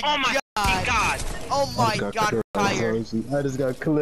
oh god. Oh my god. Oh my god, retire. I just got clipped